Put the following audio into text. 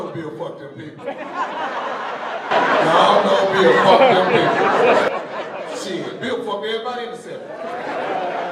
know Bill fucked them people. Y'all know Bill fucked them people. Shit, Bill fucked everybody in the cell.